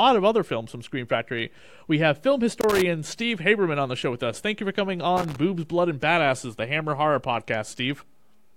of other films from Scream Factory. We have film historian Steve Haberman on the show with us. Thank you for coming on Boobs, Blood, and Badasses, the Hammer Horror Podcast, Steve.